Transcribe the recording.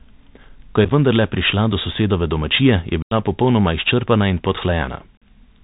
Ko je vendarle prišla do sosedove domačije, je bila popolnoma izčrpana in podhlajena.